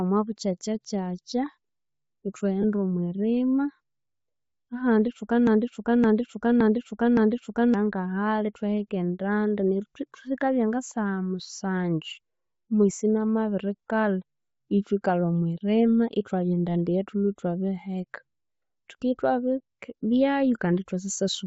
omo bukyakya kyakya, ithwaghenda omwirima, ahandi ithukanaheka ngahali ithwaheka endanda neryo ithwee sikabya ngasaha musanju, omwisi inamabirikala ithwikalha omwirima ithwalya endanda eyathulhwe ithwabiheka, thukibya thwabilyayu kandi ithwathasyasuba